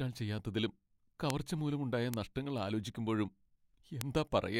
ചെയ്യാത്തതിലും കവർച്ച മൂലം ഉണ്ടായ നഷ്ടങ്ങൾ ആലോചിക്കുമ്പോഴും എന്താ പറയാ!